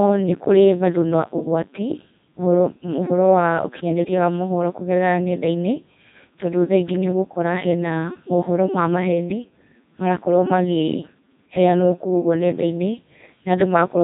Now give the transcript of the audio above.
nĩ kũrĩ bado na ũgwati, ũhoro ũhoro wa ũkinyanĩria wa mohoro kũgerera nenda-inĩ tondũ thaa ingĩ nĩ ũgũkora hena mohoro wa maheni, marakorwo makĩheanwo kou ũguo nenda-inĩ, nandũ magakorwo